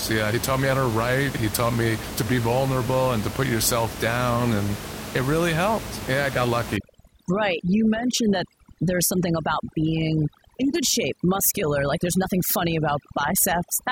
Yeah. He taught me how to write. He taught me to be vulnerable and to put yourself down. And it really helped. Yeah, I got lucky. Right. You mentioned that there's something about being in good shape, muscular, like there's nothing funny about biceps. How